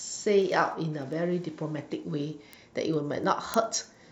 say it out in a very diplomatic way that it might not hurt